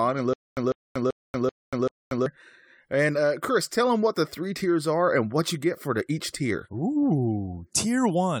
and look there. And uh, Chris, tell them what the three tiers are and what you get for the each tier. Ooh, tier one